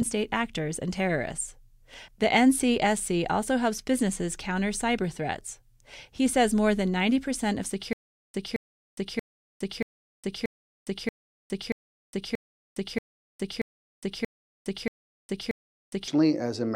state actors and terrorists. The NCSC also helps businesses counter cyber threats. He says more than 90% of security Unfortunately, as